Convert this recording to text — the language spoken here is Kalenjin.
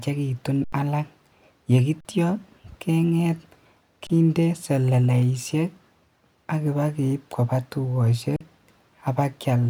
alak yeitio kindee seleleisiek ak kibokeib kobaa tugosiek abaa kialda